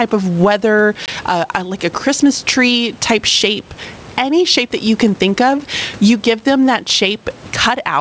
of weather, uh, uh, like a Christmas tree type shape. Any shape that you can think of, you give them that shape cut